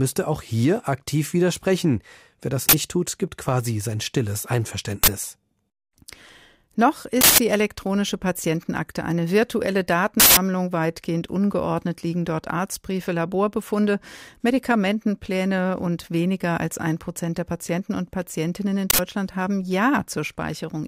müsste auch hier aktiv widersprechen. Wer das nicht tut, gibt quasi sein stilles Einverständnis. Noch ist die elektronische Patientenakte eine virtuelle Datensammlung weitgehend ungeordnet, liegen dort Arztbriefe, Laborbefunde, Medikamentenpläne und weniger als ein Prozent der Patienten und Patientinnen in Deutschland haben Ja zur Speicherung